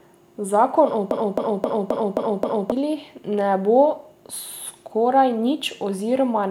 Zakon o pooblastilih ne bo skoraj nič oziroma